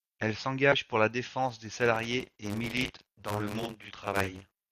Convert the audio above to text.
Elle s’engage pour la défense des salariés et milite dans le monde du travail.